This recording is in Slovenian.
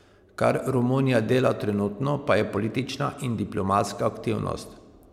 Kar Romunija dela trenutno, pa je politična in diplomatska aktivnost.